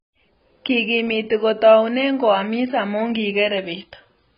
Kikimiti kotaune koamis amu kikere beet